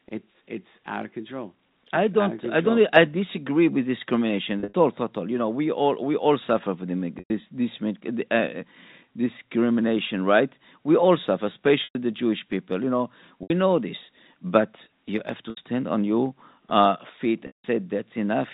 It's it's out of control. I don't. I don't. I disagree with discrimination at all. Total. You know, we all we all suffer from this this uh, discrimination, right? We all suffer, especially the Jewish people. You know, we know this, but you have to stand on your uh, feet say that's enough.